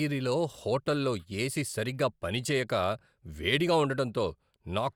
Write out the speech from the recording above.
ఏలగిరిలో హోటల్లో ఏసి సరిగ్గా పనిచేయక వేడిగా ఉండడంతో, నాకు